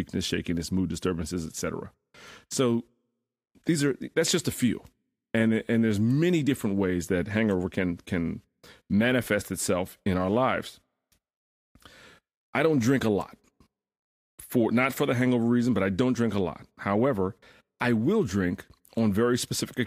weakness, shakiness, mood disturbances, etc. So these are that's just a few and and there's many different ways that hangover can can manifest itself in our lives. I don't drink a lot for not for the hangover reason, but I don't drink a lot. However, I will drink on very specific